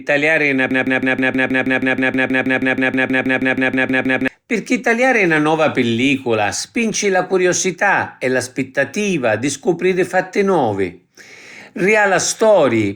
taliari na pirchì taliari na nova pillicula spinci la curiusità e l’aspittativa di scupriri fatti novi. Rijala storii,